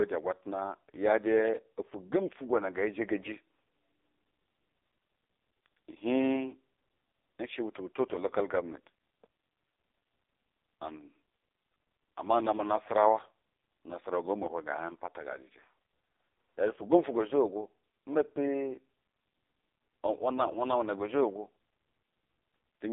gwoje agwatana yajɛ ofwo gembi ufwugwo na ngee xhegeji ihiig. Nshɛ bụtụ bu toto local government and, ama nɛ namɛ nasarawa unasarawa ngo mo ihurɛ ngaa pata ngaa jɛjɛ. Yajɛ ofwo gembi gwugwo ngoo zhogogo. Nmepi uuna una na ngoo zhogo. Cɛnjɛ